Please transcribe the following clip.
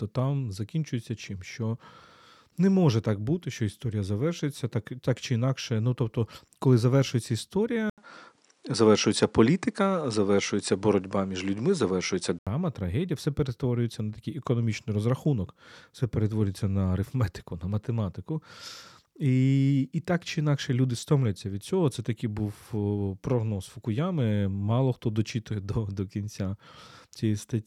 то там закінчується чим? Що не може так бути, що історія завершиться, так, так чи інакше. Ну тобто, коли завершується історія. Завершується політика, завершується боротьба між людьми, завершується драма, трагедія, все перетворюється на такий економічний розрахунок, все перетворюється на арифметику, на математику. І і так чи інакше люди стомляться від цього. Це такий був прогноз Фукуями. Мало хто дочитує до до кінця цієї статті.